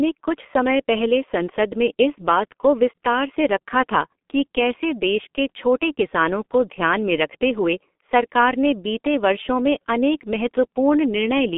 कुछ समय पहले संसद में इस बात को विस्तार से रखा था कि कैसे देश के छोटे किसानों को ध्यान में रखते हुए सरकार ने बीते वर्षों में अनेक महत्वपूर्ण निर्णय